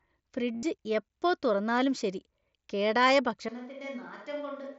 fridge എപ്പോ തുറന്നാലും ശരി, കേടായ ഭക്ഷണത്തിന്‍റെ നാറ്റം കൊണ്ട്